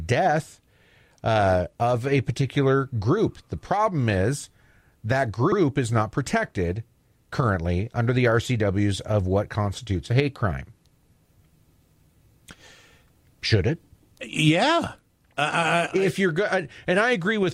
death uh, of a particular group. The problem is that group is not protected currently under the RCWs of what constitutes a hate crime. Should it? Yeah. Uh, if you're good, and I agree with